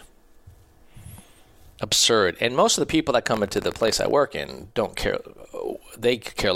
absurd. And most of the people that come into the place I work in don't care, they care